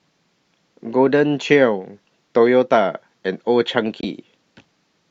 Golden Churn Toyota and Old Chang Kee